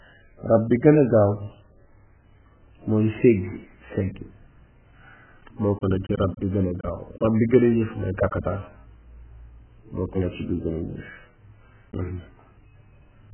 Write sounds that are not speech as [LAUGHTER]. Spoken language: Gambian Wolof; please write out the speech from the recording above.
Rab bi gën a gaaw mooy segg segg. Bokk na ci rab bi gën gaaw. Rab bi gën a yeex mooy kàkkatar. Bokk na ci bi gën a yeex [UNINTELLIGIBLE]